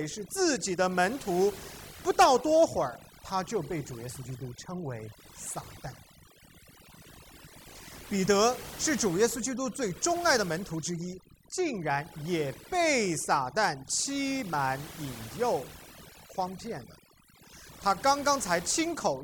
是自己的门徒，不到多会儿，他就被主耶稣基督称为撒旦。彼得是主耶稣基督最钟爱的门徒之一，竟然也被撒旦欺瞒、引诱、诓骗了。他刚刚才亲口